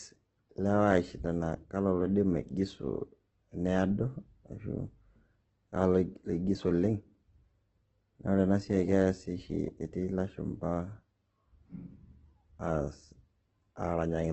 ilewa iashindana ajo kalo laidim aigiso, needo ashu kalo laigis oleng', naa ore ena siai keasi oshi etii ilashumba aas aranyaki